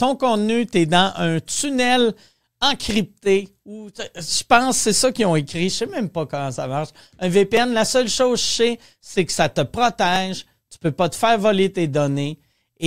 ton contenu, tu es dans un tunnel encrypté je pense c'est ça qu'ils ont écrit. Je sais même pas comment ça marche. Un VPN, la seule chose que je sais, c'est que ça te protège. Tu peux pas te faire voler tes données